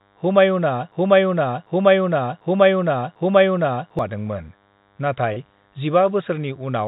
"हुमायूनआ खोमादोंमोन, नाथाय 15 बोसोरनि उनाव